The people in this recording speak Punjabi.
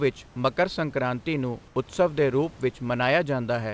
ਵਿੱਚ ਮਕਰ ਸੰਕ੍ਰਾਂਤੀ ਨੂੰ ਉਤਸਵ ਦੇ ਰੂਪ ਵਿੱਚ ਮਨਾਇਆ ਜਾਂਦਾ ਹੈ।